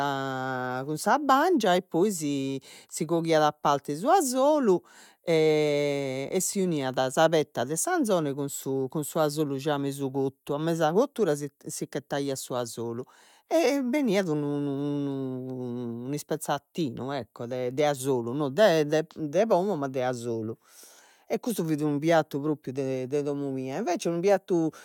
cun sa bangia e poi si coghiat a parte su 'asolu e s'auniat sa petta de s'anzone cun su cun su 'asolu già mesu cottu, a mesa cottura si sicch''ettaiat su 'asolu e beniat unu un'ispezzatinu ecco de de 'asolu, no de de pomo ma de 'asolu e custu fit unu piattu propriu de de domo mia, invece unu piattu